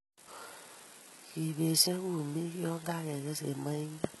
kibeesyo kumik yon kageges en moinget